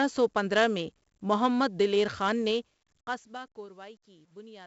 سو پندرہ میں محمد دلیر خان نے قصبہ کوروائی کی بنیاد